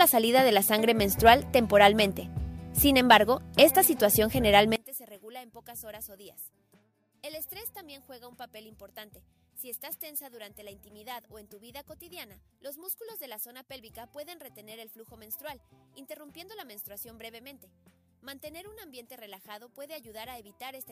la salida de la sangre menstrual temporalmente. Sin embargo, esta situación generalmente se regula en pocas horas o días. El estrés también juega un papel importante. Si estás tensa durante la intimidad o en tu vida cotidiana, los músculos de la zona pélvica pueden retener el flujo menstrual, interrumpiendo la menstruación brevemente. Mantener un ambiente relajado puede ayudar a evitar esta